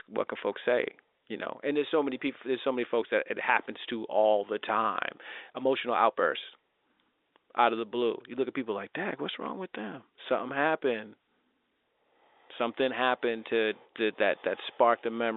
what can folks say? you know and there's so many people there's so many folks that it happens to all the time emotional outbursts out of the blue you look at people like dag what's wrong with them something happened something happened to, to that that sparked a memory